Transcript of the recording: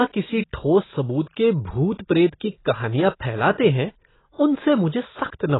किसी ठोस सबूत के भूत प्रेत की कहानियाँ फैलाते हैं, उनसे मुझे सख्त